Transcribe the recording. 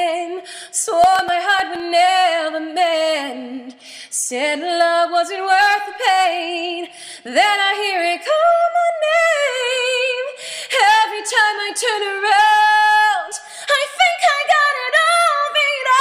Swore my heart would never mend. Said love wasn't worth the pain. Then I hear it call my name. Every time I turn around, I think I got it all figured